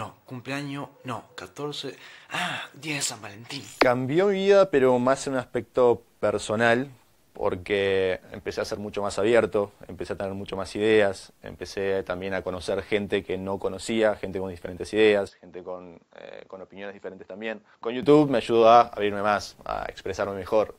no, cumpleaños no, 14... Ah, día de San Valentín. Cambió mi vida, pero más en un aspecto personal, porque empecé a ser mucho más abierto, empecé a tener mucho más ideas, empecé también a conocer gente que no conocía, gente con diferentes ideas, gente con, eh, opiniones diferentes también. Con YouTube me ayudó a abrirme más, a expresarme mejor,